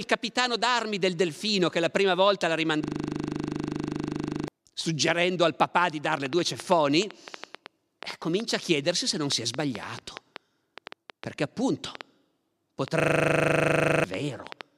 capitano d'armi del delfino che la prima volta l'ha rimandata suggerendo al papà di darle due ceffoni, eh, comincia a chiedersi se non si è sbagliato. Perché appunto potrebbe vero